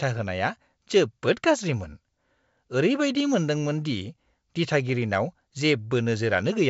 दिथाहोनाया जोबोद गाज्रिमोन। ओरैबायदि मोनदोंमोन दि दिथागिरिनाव जेबो नोजोरानो